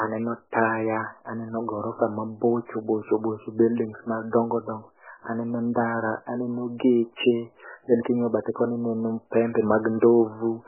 ,aneno taya, aneno gorofa mabocho bocho bocho go, buildings madongo dongo. Aneno ndara, aneno geche then kingiyo bathe koni aneno pembe mag ndovu